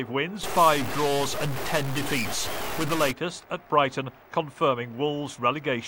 wins, five draws, and 10 defeats, with the latest at Brighton confirming Wolves' relegation